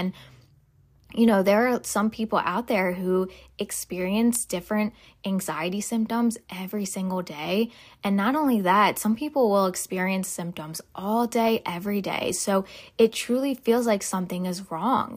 And you know, there are some people out there who experience different anxiety symptoms every single day. And not only that, some people will experience symptoms all day, every day. So it truly feels like something is wrong.